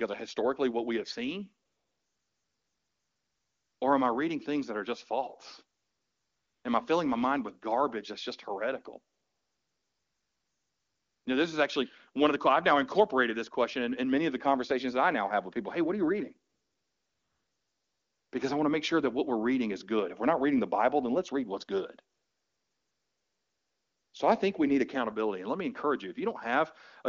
of historically what we have seen? Or am I reading things that are just false? Am I filling my mind with garbage that's just heretical? You know, this is actually one of the, I've now incorporated this question in, in many of the conversations that I now have with people. Hey, what are you reading? because I want to make sure that what we're reading is good. If we're not reading the Bible, then let's read what's good. So I think we need accountability. And let me encourage you if you don't have